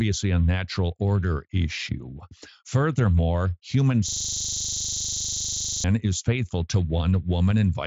obviously a natural order issue. Furthermore, humans man is faithful to one woman and